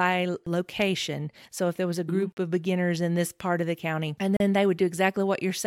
by location. So if there was a mm-hmm. group mm-hmm. of beginners in this part of the county, and then they would do exactly what you're